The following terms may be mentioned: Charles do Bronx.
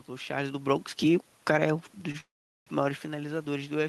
exemplo, o Charles do Bronx, que o cara é um dos maiores finalizadores do